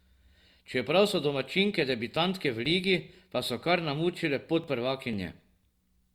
Čeprav so domačinke debitantke v ligi, pa so kar namučile podprvakinje.